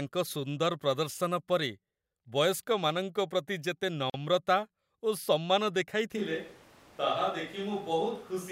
ତାଙ୍କ ସୁନ୍ଦର ପ୍ରଦର୍ଶନ ପରେ ବୟସ୍କମାନଙ୍କ ପ୍ରତି ଯେତେ ନମ୍ରତା ଓ ସମ୍ମାନ ଦେଖାଇଥିଲେ, ତାହା ଦେଖି ମୁଁ ବହୁତ ଖୁସି